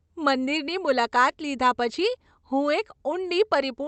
મંદિરની મુલાકાત લીધા પછી હું એક ઊંડી